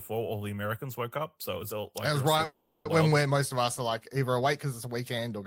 before all the Americans woke up. So it was all like it was right when we most of us are like either awake because it's a weekend or